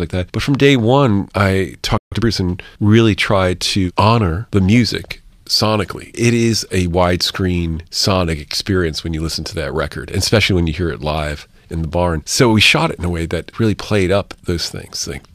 like that. But from day one, I talked to Bruce and really tried to honor the music sonically. It is a widescreen sonic experience when you listen to that record, especially when you hear it live in the barn. So we shot it in a way that really played up those things, like